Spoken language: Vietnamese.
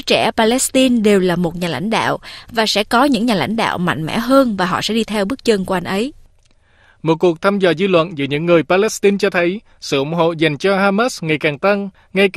trẻ Palestine đều là một nhà lãnh đạo và sẽ có những nhà lãnh đạo mạnh mẽ hơn và họ sẽ đi theo bước chân của anh ấy. Một cuộc thăm dò dư luận giữa những người Palestine cho thấy sự ủng hộ dành cho Hamas ngày càng tăng, ngay cả